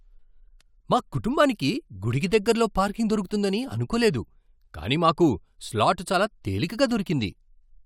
మా కుటుంబానికి గుడికి దగ్గరలో పార్కింగ్ దొరుకుతుందని అనుకోలేదు, కానీ మాకు స్లాట్ చాలా తేలికగా దొరికింది.